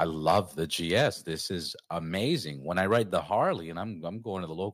love the gs this is amazing when i ride the harley and i'm i'm going to the local